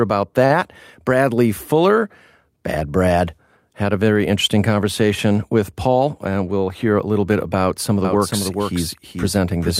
about that. Bradley Fuller, Bad Brad, had a very interesting conversation with Paul, and we'll hear a little bit about some of the works he's presenting this year